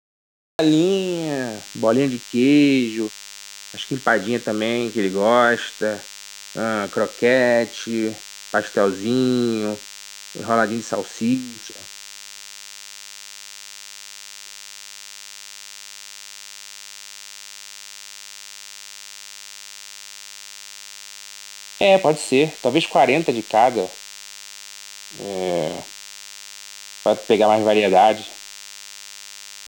galinha, bolinha de queijo, acho que empadinha também, que ele gosta, ah, croquete, pastelzinho, enroladinho de salsicha. É, pode ser. Talvez 40 de cada, é, para pegar mais variedade.